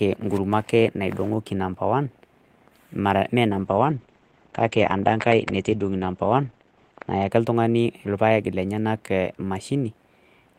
nkurma ake naidongoki nampa one mara mee nampa wan kake enda nkae itu eidongi nampa wan nayaki ltungani ilpaek lenyenak mashini